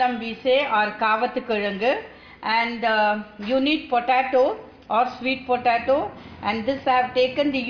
we say or kavathu and uh, you need potato or sweet potato and this i have taken the